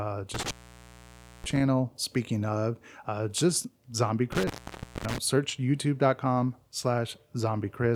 Uh, just channel. Speaking of, uh, just Zombie search youtube.com slash Zombie Chris